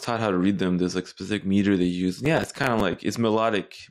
taught how to read them. There's like specific meter they use. Yeah, it's kind of like it's melodic, but